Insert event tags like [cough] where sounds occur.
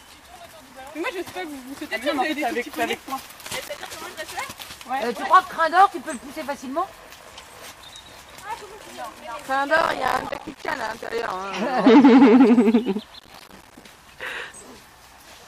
Mais moi je sais pas que vous vous sautez bien, mais en fait, avec, avec moi. C'est-à-dire que moi je reste là Ouais. Euh, tu crois que d'or, tu peux le pousser facilement d'or, il y a un Jackie Chan à l'intérieur. Hein. [laughs]